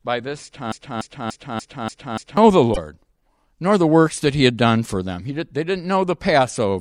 by this time, know the Lord, nor the works that He had done for them. Did, they didn't know the Passover.